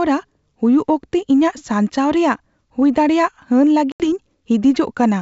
ᱦᱚᱨᱟ ᱦᱩᱭᱩᱜ ᱚᱠᱛᱮ ᱤᱧᱟᱹᱜ ᱥᱟᱧᱪᱟᱣ ᱨᱮᱭᱟᱜ ᱦᱩᱭᱫᱟᱲᱮᱭᱟᱜ ᱦᱟᱹᱱ ᱞᱟᱹᱜᱤᱫᱤᱧ ᱦᱤᱸᱫᱤᱡᱚᱜ ᱠᱟᱱᱟ